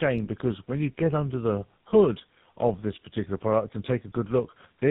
shame because when you get under the hood of this particular product and take a good look,